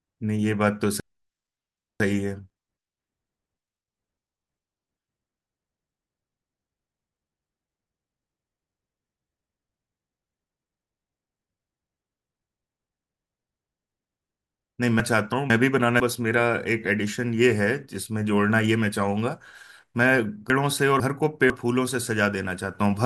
नहीं ये बात तो सही है नहीं मैं भी बनाना चाहता हूँ बस मेरा एक एडिशन ये है जिसमें जोड़ना ये मैं चाहूंगा मैं घर को पेड़ों से और फूलों से सजा देना चाहता हूँ भर